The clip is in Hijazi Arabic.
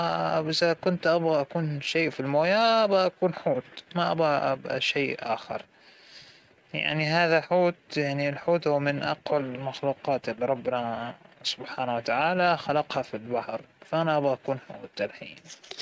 أسماك الزينة، بيكون شكلها مرة حلو اكيد أبغى أكون وحدة